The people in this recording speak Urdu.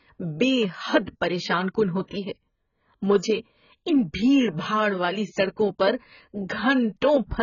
بے حد پریشان کن ہوتی ہے۔ مجھے ان بھیڑ بھاڑ والی سڑکوں پر گھنٹوں